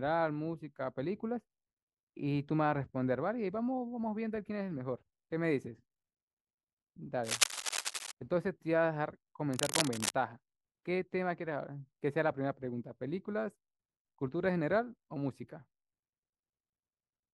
general, música, películas, y tú me vas a responder, ¿vale? Y ahí vamos, vamos viendo quién es el mejor. ¿Qué me dices? Dale. Entonces te voy a dejar comenzar con ventaja. ¿Qué tema quieres hablar? Que sea la primera pregunta. ¿Películas, cultura general o música?